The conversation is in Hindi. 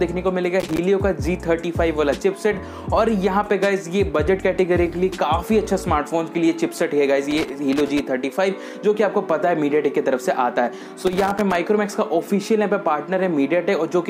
देखने को मिलेगा हीलियो का जी वाला चिपसेट और यहाँ पे गाइज ये बजट कैटेगरी के लिए काफ़ी अच्छा स्मार्टफोन के लिए चिपसेट है गाइज ये हीलियो जी जो कि आपको पता है मीडिया की तरफ से आता है सो यहाँ पे माइक्रोमैक्स का ऑफिशियल यहाँ पे पार्टनर है मीडिया और जो